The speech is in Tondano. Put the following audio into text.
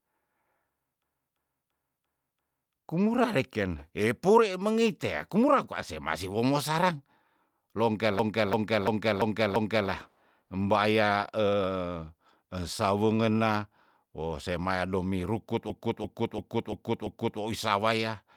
kumurah reken epure mengi te kumura kwa semasi womosarang longkelah embaya esawengena woh semaya do mi rukut wowi sawaya